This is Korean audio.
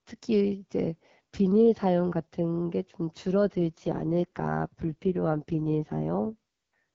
특히 이제 비닐 사용 같은 게 좀 줄어들지 않을까. 불필요한 비닐 사용.